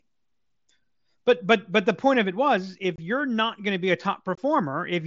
but but but the point of it was if you're not going to be a top performer if